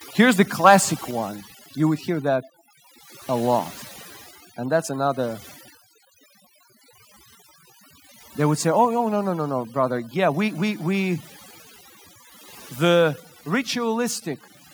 Here's the classic one. You would hear that a lot. And that's another they would say, Oh, no, oh, no, no, no, no, brother. Yeah, we, we, we, the ritualistic